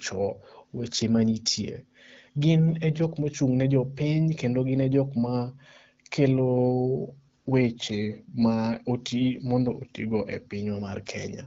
weche manitie. Gin e jokma ochung' ne jopiny kendo gin e jokma kelo weche ma oti mondo otigo e pinywa mar kenya.